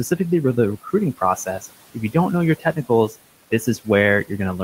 specifically the recruiting process. If you don't know your technicals, this is where you're going to